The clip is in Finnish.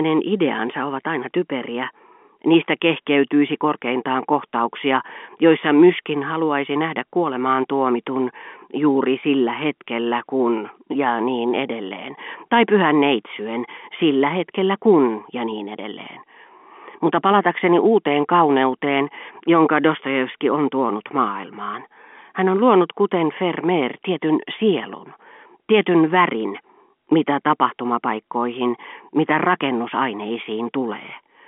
hänen ideansa ovat aina typeriä – Niistä kehkeytyisi korkeintaan kohtauksia, joissa myskin haluaisi nähdä kuolemaan tuomitun juuri sillä hetkellä kun ja niin edelleen, tai pyhän neitsyen sillä hetkellä kun ja niin edelleen. Mutta palatakseni uuteen kauneuteen, jonka Dostojevski on tuonut maailmaan. Hän on luonut kuten Vermeer tietyn sielun, tietyn värin, mitä tapahtumapaikkoihin, mitä rakennusaineisiin tulee –